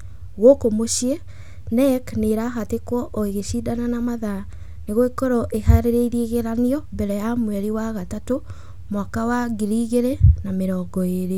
Gũkũ mũciĩ, Knec nĩ ĩrahatĩkwo o ĩgĩcindanaga na mathaa nĩguo ĩkorwo ĩhaarĩirie igeranio mbere ya mweri wa gatatũ mwaka wa ngiri igĩrĩ na mĩrongo ĩrĩ.